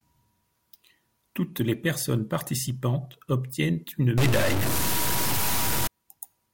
Toutes les personnes participantes obtiennent une médaille.